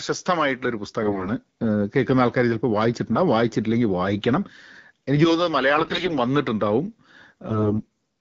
പ്രശസ്തമായിട്ടുള്ളൊരു പുസ്തകമാണ് കേൾക്കുന്ന ആൾക്കാർ ചിലപ്പോൾ വായിച്ചിട്ടുണ്ടാവും വായിച്ചിട്ടില്ലെങ്കിൽ വായിക്കണം എനിക്ക് തോന്നുന്നത് മലയാളത്തിലേക്കും വന്നിട്ടുണ്ടാവും